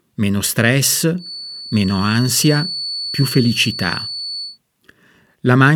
meno stress, meno ansia, più felicità. La